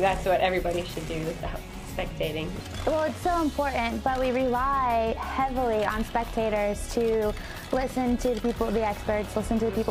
that's what everybody should do with the spectating? Well, it's so important, but we rely heavily on spectators to listen to the people, the experts, listen to the people